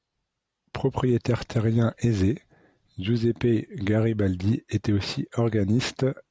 Propriétaire terrien aisé, Giuseppe Garibaldi était aussi organiste